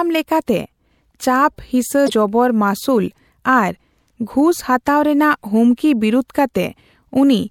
ᱞᱮᱠᱟᱛᱮ ᱪᱟᱯᱼᱦᱤᱥᱟᱹ ᱡᱚᱵᱚᱨ ᱢᱟᱹᱥᱩᱞ ᱟᱨ ᱜᱷᱩᱸᱥ ᱦᱟᱛᱟᱣ ᱨᱮᱱᱟᱜ ᱦᱩᱢᱠᱤ ᱵᱤᱨᱩᱫ ᱠᱟᱛᱮ ᱩᱱᱤ